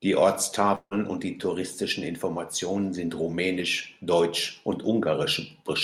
Die Ortstafeln und die touristischen Informationen sind Rumänisch, Deutsch und Ungarisch